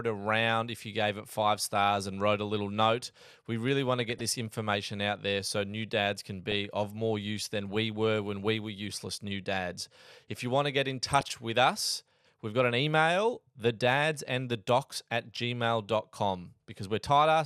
it around if you gave it five stars and wrote a little note. We really want to get this information out there so new dads can be of more use than we were when we were useless new dads. If you want to get in touch with us, We've got an email, the dads and the docs at gmail.com, because we're tight